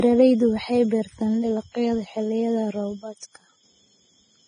Beeraleydu waxay beertaan dalagyada xilliyada roobaadka.